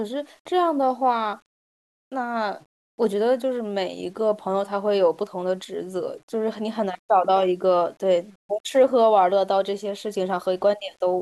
是这样的话，那我觉得就是每一个朋友他会有不同的职责，就是你很难找到一个对从吃喝玩乐到这些事情上和观点都